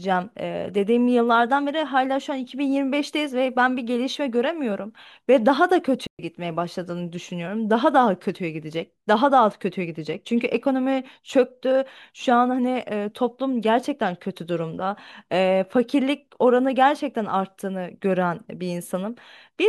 E, dediğim yıllardan beri hala şu an 2025'teyiz ve ben bir gelişme göremiyorum. Ve daha da kötüye gitmeye başladığını düşünüyorum. Daha daha kötüye gidecek. Daha daha kötüye gidecek. Çünkü ekonomi çöktü. Şu an hani e, toplum gerçekten kötü durumda. E, fakirlik oranı gerçekten arttığını gören bir insanım.